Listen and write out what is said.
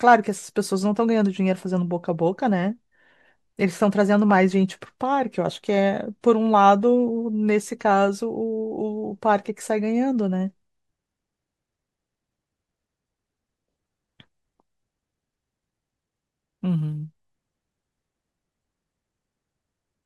Claro que essas pessoas não estão ganhando dinheiro fazendo boca a boca, né? Eles estão trazendo mais gente pro parque. Eu acho que é, por um lado, nesse caso, o, o parque é que sai ganhando, né? Uhum.